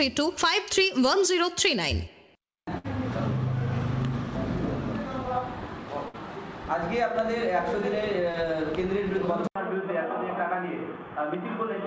two five three one zero three nine আজকে আপনাদের একশো দিনের কেন্দ্রের বঞ্চনার বিরুদ্ধে একশো দিনের টাকা নিয়ে মিছিল করলেন সেখানে